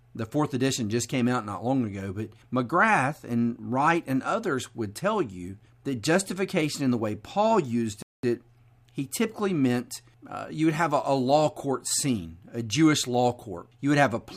The fourth edition just came out not long ago, but McGrath and Wright and others would tell you that justification in the way Paul used it, he typically meant uh, you would have a, a law court scene, a Jewish law court. You would have a